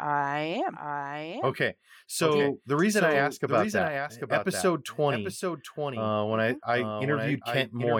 I am. Okay. So D- the reason I ask about that, episode 20, uh, when mm-hmm. I, I interviewed